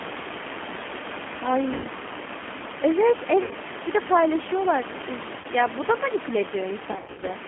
Aynen. Evet, evet. Bir de paylaşıyorlar. İş- Ya bu da manipüle ediyor insanları.